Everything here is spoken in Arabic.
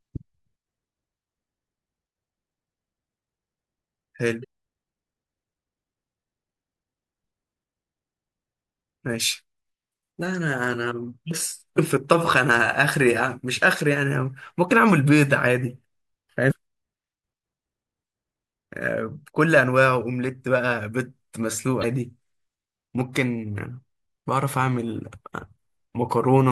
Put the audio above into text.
حلو ماشي لا انا انا بس في الطبخ انا اخري آه، مش اخري يعني ممكن اعمل بيض عادي فاهم آه بكل انواعه اومليت بقى بيض مسلوق عادي ممكن بعرف اعمل مكرونة